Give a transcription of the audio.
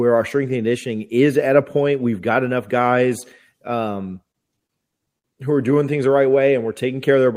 where our strength and conditioning is at a point, we've got enough guys um who are doing things the right way and we're taking care of their